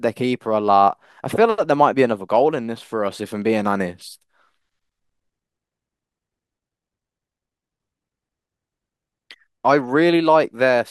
their keeper a lot. I feel like there might be another goal in this for us, if I'm being honest. I really like their